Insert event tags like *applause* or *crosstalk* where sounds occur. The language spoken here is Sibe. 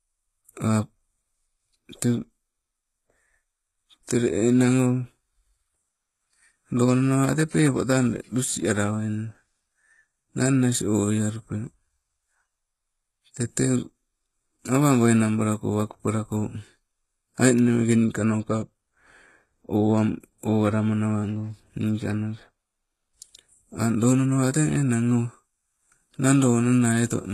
*unintelligible* te ule enang o lona te ule pepo tang ule lusi alawaina, nane asing owealupee. Te tee awagoo enang balakoo wakupalakoo, ai nne mekee nikanoo ka owalamana goo niikanala, ang lona lowa te enang o nadoo nanaioto